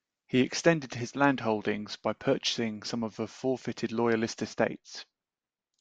He extended his land holdings by purchasing some of the forfeited Loyalist estates.